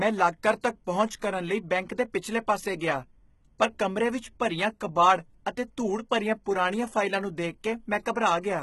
ਮੈਂ ਲਾਕਰ ਤੱਕ ਪਹੁੰਚ ਕਰਨ ਲਈ ਬੈਂਕ ਦੇ ਪਿਛਲੇ ਪਾਸੇ ਗਿਆ, ਪਰ ਕਮਰੇ ਵਿੱਚ ਭਰੀਆਂ ਕਬਾੜ ਅਤੇ ਧੂੜ ਭਰੀਆਂ ਪੁਰਾਣੀਆਂ ਫਾਈਲਾਂ ਨੂੰ ਦੇਖ ਕੇ ਮੈਂ ਘਬਰਾ ਗਿਆ।